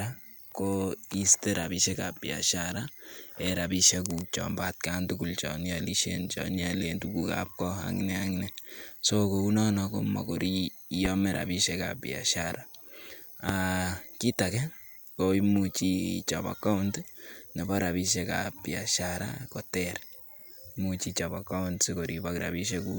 ko iiste rapishekuk ab biashara eng rapishekuk chon bo atkan tugul chon ialishe, chon iale tukuk ab ko ak ne ak ne. so kunono ko magoi iame rapisheab biashara. Kit age ko imuch ichop account nebo rapisheab biashara ko ter, imuch ichop account sikoripok rapishek